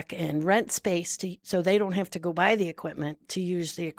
and rent space to so they don't have to go buy the equipment to use the